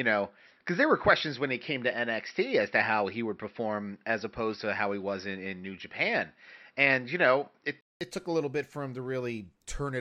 know, because there were questions when he came to NXT as to how he would perform as opposed to how he was in, in New Japan. And, you know, it, it took a little bit for him to really turn it